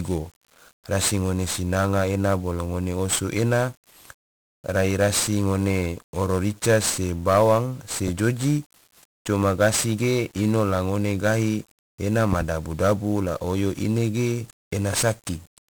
igo, rasi ngone sinanga ena bolo ngone osu ena, rai rasi ngone oro rica se bawang, se joji, coma gasi ge ino la ngone gahi ena ma dabu-dabu la oyo ine ge ena saki